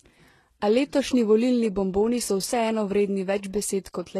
A letošnji volilni bomboni so vseeno vredni več besed, kot